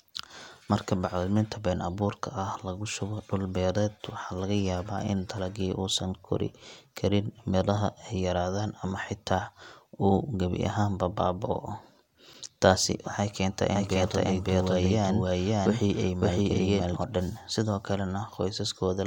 marka maciminta been abuurka lagushubih wareet waxlagayab ini dalagyada oo San Karin melaha yaradanbamah xata oo jawi aahn baabaoh, taasi waxay keentah inay beraleyda wataan wixi ay malagaliyren oo dhan qisaskotha